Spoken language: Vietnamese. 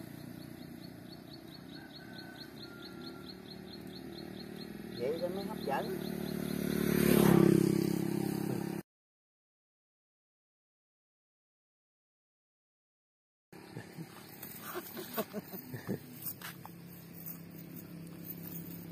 vậy cho nó hấp dẫn